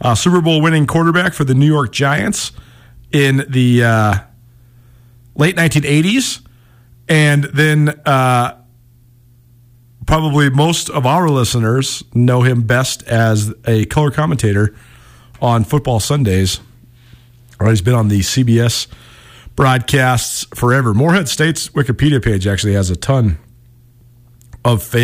uh, super bowl winning quarterback for the new york giants in the uh, late 1980s and then uh, probably most of our listeners know him best as a color commentator on Football Sundays. Right, he's been on the CBS broadcasts forever. Morehead State's Wikipedia page actually has a ton of